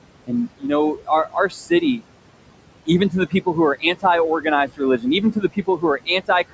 And, you know, our, our city even to the people who are anti organized religion, even to the people who are anti